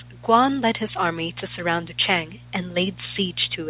Guan led his army to surround Duchang and laid siege to